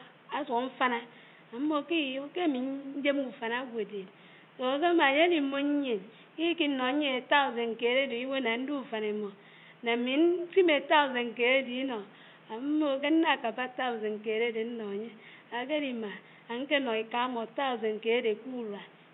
ásùk ámfáná, ámmò kiyo kemi ñjèmé ùfán ágwòdén, só ákémá ányeli mmò ñyien kíkí ñnó. Nyíén táùsín kéd ádé íwò ná. ñdé ùfán émó ná ámi ñtímé táùsin kéd ádé ínó ámmò ké ñá kábá táusin ké ádé ñno ányé, ákérimá ánkě nó éká ámá táusín kéd ádé k’ùrùa